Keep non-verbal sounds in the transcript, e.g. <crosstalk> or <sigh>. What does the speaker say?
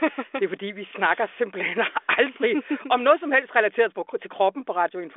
<laughs> Det er fordi, vi snakker simpelthen aldrig om noget som helst relateret til kroppen på radioinformation.